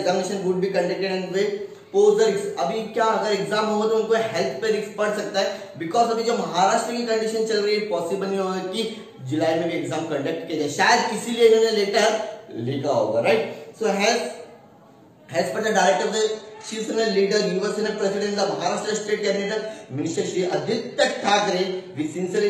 examination would be conducted and way अभी क्या अगर एग्जाम होगा तो उनको हेल्थ पे रिस्क पड़ सकता है बिकॉज अभी जो महाराष्ट्र की कंडीशन चल रही है पॉसिबल नहीं होगा कि जुलाई में भी एग्जाम कंडक्ट किया जाए शायद इसीलिए इन्होंने लेटर लिखा होगा right so health as per director of the Shiv Sena leader Yuva Sena president the Maharashtra state cabinet minister Shri Aditya Thackeray we sincerely